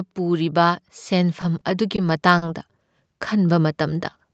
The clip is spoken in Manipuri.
ꯄꯨꯔꯤꯕ ꯁꯦꯟꯐꯝ ꯑꯗꯨꯒꯤ ꯃꯇꯥꯡꯗ ꯈꯟꯕ ꯃꯇꯝꯗ